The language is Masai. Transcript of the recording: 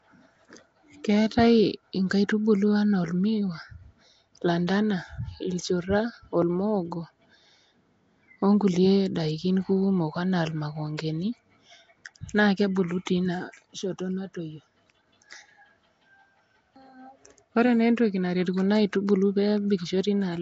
Keetai inkaitubulu anaa ormiwa, landana, ilchura, ormoog onkulie dakin kumok anaa irmakongeni naa kebulu teina shoto nadoyio .Ore nai entoki naret kuna kaitubulu